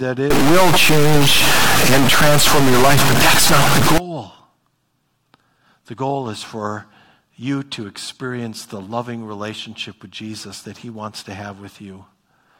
that it will change and transform your life. But that's not the goal. The goal is for you to experience the loving relationship with Jesus that He wants to have with you.